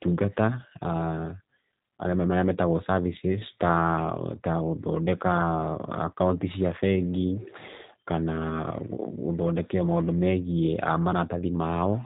motungata, aah marĩa metagwo ta services ta gũthondeka akaunti cia bengi, kana gũthondekera maũndũ megiĩ maratahi mao